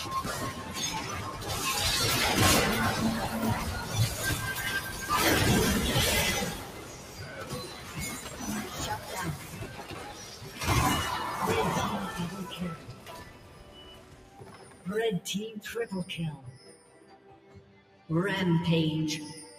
Triple kill. Rampage.